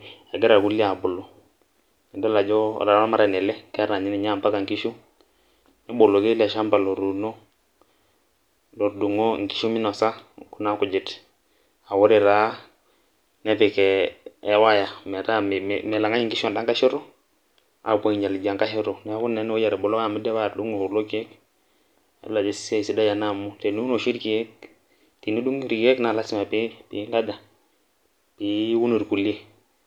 egira irkulie aabulu. idol ajo olaramatani ele, keeta ninye mpaka nkishu. neboloki ele shampa lotuuno. lotudung'o nkishu minosa. kuna kujit aa ore taa nedik e wire metaaa melang'aki nkishu eda shoto, apuo aing'ial idangae shoto. neeku naa ine wueji etaboloko, amu idipa atudung'o kulo keek, idol ajo esiai sidai ena amu tenidung oshi irkeek naa lasima ii nkaja, pee iun irkulie,